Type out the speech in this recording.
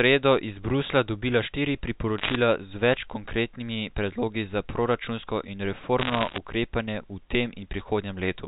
sredo iz Bruslja dobila štiri priporočila z več konkretnimi predlogi za proračunsko in reformno ukrepanje v tem in prihodnjem letu.